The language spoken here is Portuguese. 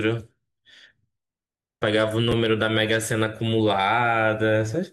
pegava o número da Mega Sena acumulada, essas